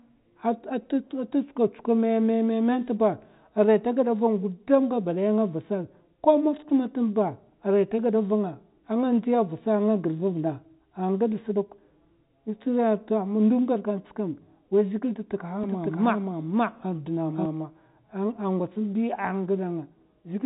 ata ta tsukwè mèmèmèmè tba, arai ta gada van gudam gabaki daya nga vasa ko mak tma tm ba arai ta gada ta va'nga a nga ndiya nga gir va vna a nga gad sdok è tsriya nta ndun gad ka tskam, wai zhègil da takaha ma'ma a ndna ma'ma a ngwats nbi ya a nga gada nga. zhègil